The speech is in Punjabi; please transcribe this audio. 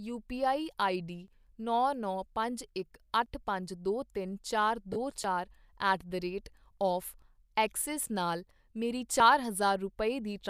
you P I I D ਨੌਂ ਨੌਂ ਪੰਜ ਇੱਕ ਅੱਠ ਪੰਜ ਦੋ ਤਿੰਨ ਚਾਰ ਦੋ ਚਾਰ at the rate of Axis ਨਾਲ ਮੇਰੀ ਚਾਰ ਹਜ਼ਾਰ ਰੁਪਏ ਦੀ